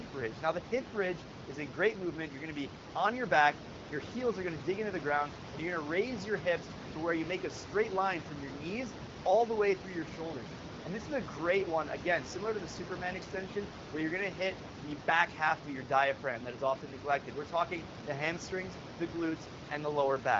bridge. Now, the hip bridge is a great movement. You're gonna be on your back, your heels are gonna dig into the ground, and you're gonna raise your hips to where you make a straight line from your knees all the way through your shoulders. And this is a great one, again, similar to the Superman extension, where you're gonna hit the back half of your diaphragm that is often neglected. We're talking the hamstrings, the glutes, and the lower back.